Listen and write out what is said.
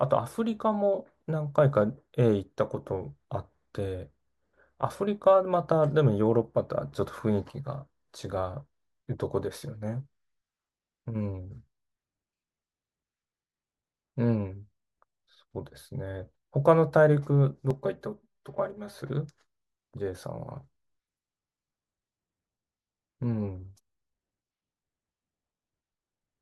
あとアフリカも何回かえ行ったことあって、アフリカはまた、でもヨーロッパとはちょっと雰囲気が違うとこですよね。うん。うん。そうですね。他の大陸、どっか行ったとこあります ?J さんは。うん。